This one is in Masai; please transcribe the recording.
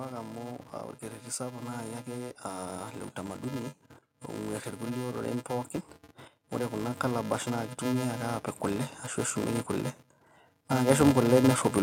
amu orkerreti sapuk naaji ake aa le utamaduni ong'uerr irkulie oreren pookin ore kuna clabash naa kitumiay ake apik kule ashu eshumieki kule naa keshum kule nerropilu